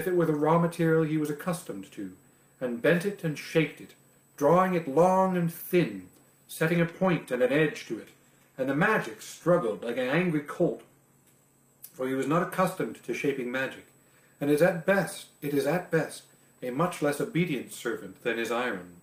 if it were the raw material he was accustomed to, and bent it and shaped it, drawing it long and thin, setting a point and an edge to it, and the magic struggled like an angry colt. For he was not accustomed to shaping magic, and is at best, it is at best, a much less obedient servant than is iron.